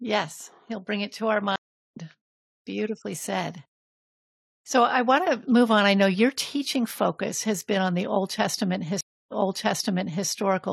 yes, He'll bring it to our mind. Beautifully said. So I want to move on. I know your teaching focus has been on the Old Testament historical